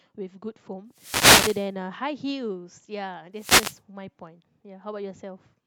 with good foam rather than uh high heels ya that's just my point ya how about yourself